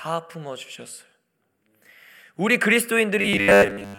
다 품어 주셨어요. 우리 그리스도인들이 이래야 됩니다.